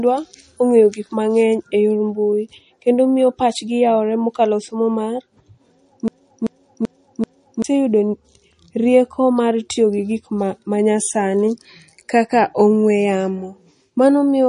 ong'eyo gik mangeny e yor mbui kendo miyo pachgi yawre mokalo somo mantie Giseyudo rieko mar tiyo gi gik ma manya sani kaka ong'we yamo. Mano miyo